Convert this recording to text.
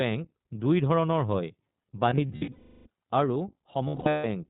Bank দুই ধৰণৰ হয়, বাণিজ্যিক বেংক আৰু সমবায় বেংক।